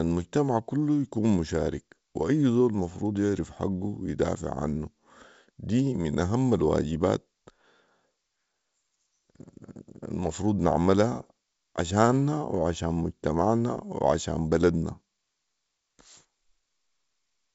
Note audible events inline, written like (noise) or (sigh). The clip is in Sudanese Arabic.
المجتمع كله يكون مشارك واي زول مفروض يعرف حقه ويدافع عنه دي من اهم الواجبات (hesitation) المفروض نعملها عشانا وعشان مجتمعنا وعشان بلدنا